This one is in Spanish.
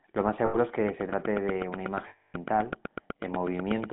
Lo más seguro es que se trate de una imagen mental, en movimiento